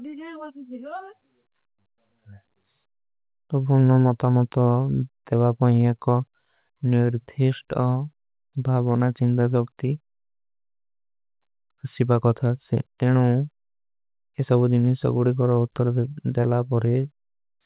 ପପୂନ୍ଯୋଂ ମତା ମତା ଦେଵା ଭାଈ ଏକ ନିର୍ଧିଷ୍ଟ। ଭାଵନା ଚିଂଦା ଜଗତୀ ଶିଵା ଗଧା ଅଚ୍ଛେ ତେନୋଂ ଯେ ସବୋଂ। ଜୀନୀ ସବୋଡୀ କର ଉତ୍ତର ଦେଲା ବଡେ